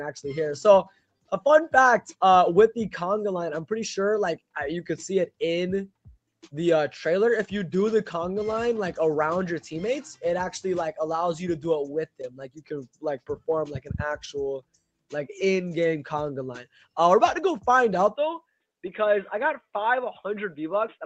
actually hear. So a fun fact uh, with the conga line, I'm pretty sure like uh, you could see it in the uh, trailer. If you do the conga line like around your teammates, it actually like allows you to do it with them. Like you can like perform like an actual like in-game conga line. Uh, we're about to go find out though because I got 500 V-Bucks and I have